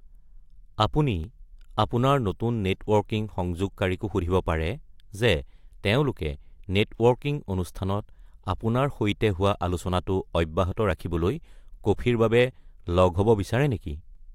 আপুনি আপোনাৰ নতুন নেটৱৰ্কিং সংযোগকাৰীকো সুধিব পাৰে যে তেওঁলোকে নেটৱৰ্কিং অনুষ্ঠানত আপোনাৰ সৈতে হোৱা আলোচনাটো অব্যাহত ৰাখিবলৈ কফিৰ বাবে লগ হ’ব বিচাৰে নেকি।